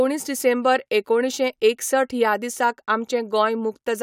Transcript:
एकोणीस डिसेंबर एकोणशें एकसठ ह्या दिसाक आमचें गोंय मुक्त